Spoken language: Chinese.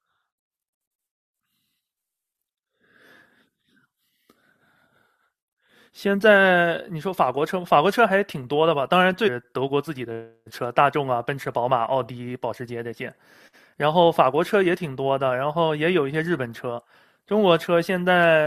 现在你说法国车，法国车还挺多的吧？当然，最是德国自己的车，大众啊、奔驰、宝马、奥迪、保时捷这些。然后法国车也挺多的，然后也有一些日本车。中国车现在